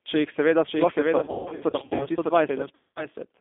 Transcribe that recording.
Če jih seveda sploh je samo tisoč sedemsto dvajset.